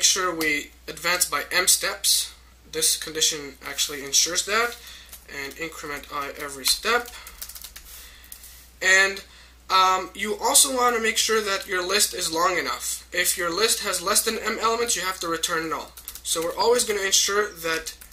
sure we advance by m steps. This condition actually ensures that. And increment i every step. And um, you also want to make sure that your list is long enough. If your list has less than m elements, you have to return null. So we're always going to ensure that